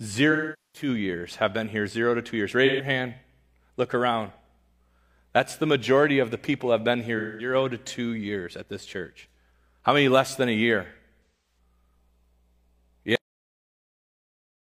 zero years, have been here zero to two years? Raise hand, look around. That's the majority of the people have been here zero to two years at this church. How many less than a year? Yeah.